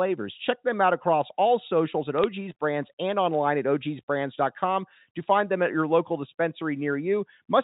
flavors. Check them out across all socials at OG's Brands and online at ogsbrands.com to find them at your local dispensary near you. Must